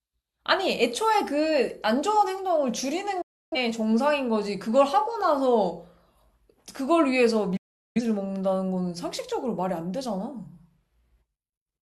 아니, 애초에 그 안 좋은 행동을 줄이는 게 정상인 거지. 그걸 하고 나서 그걸 위해서 밀크시스를 먹는다는 거는 상식적으로 말이 안 되잖아.